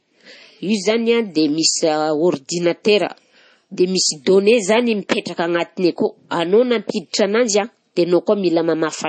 io zany a dia misy ordinatera, dia misy données zany mipetraka agnatiny akao, anao nampiditra ananzy a, dia anao koa mila mamafa